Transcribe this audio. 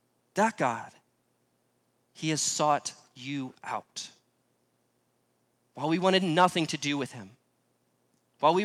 That God, He has sought you out. While we wanted nothing to do with him, while we